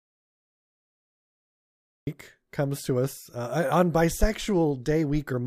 week comes to us uh, uh, on bisexual day, week, or